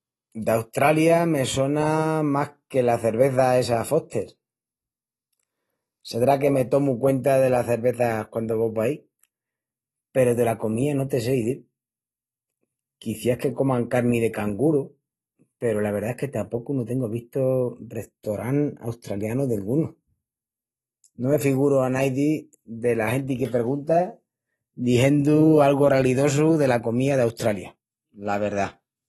D'Australia me sona más que la cerveza essa Foster. Sedrá que me tomu cuenta delas cervezas quandu vo paí.. Peru dela comía no te sé izil. quiciás que coman carni de canguru peru la verdá es que tapocu no tengu vistu restorán australianu dengunu. No me figuru a naidi dela genti que perguntas dixendu algu ralidosu dela comía d'Australia, la verdá.